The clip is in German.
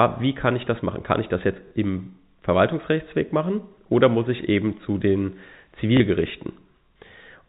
wie kann ich das machen? Kann ich das jetzt im Verwaltungsrechtsweg machen oder muss ich eben zu den Zivilgerichten?